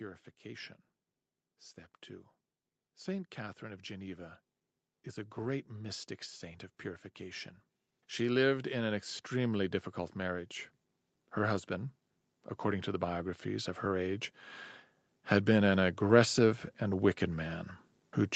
Purification. Step 2. St. Catherine of Geneva is a great mystic saint of purification. She lived in an extremely difficult marriage. Her husband, according to the biographies of her age, had been an aggressive and wicked man who cheated